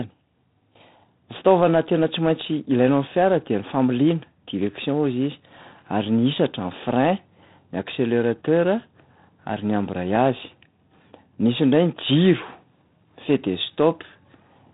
fitaovana tena tsy maintsy ilaina ao am'fiara dia ny familiana, direction hozy izy ary ny hisatra- ny frein, ny accélérateura ary ny embrallage. Misy indray ny jiro: ny feu de stop,